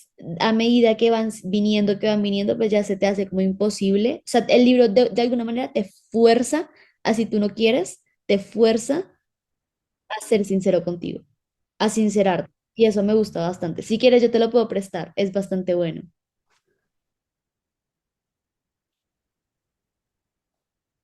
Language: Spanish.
a medida que van s- viniendo, que van viniendo, pues ya se te hace como imposible. O sea, el libro de, de alguna manera te fuerza, así tú no quieres, te fuerza a ser sincero contigo, a sincerarte. Y eso me gusta bastante. Si quieres, yo te lo puedo prestar, es bastante bueno.